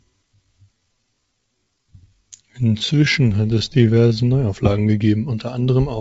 Inzwischen hat es diverse Neuauflagen gegeben, unter anderem